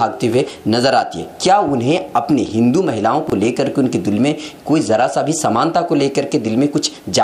भागते हुए नज़र आती है क्या उन्हें अपनी हिंदू महिलाओं को लेकर के उनके दिल में कोई ज़रा सा भी समानता को लेकर के दिल में कुछ